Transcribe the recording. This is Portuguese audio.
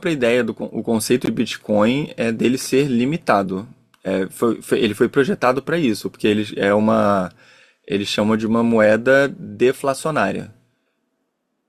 ideia do con- o conceito de Bitcoin é dele ser limitado. É, foi- foi- ele foi projetado para isso, porque ele é uma, eles chamam de uma moeda deflacionária.